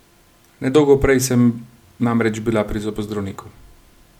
Nedolgo prej sem namreč bila pri zobozdravniku.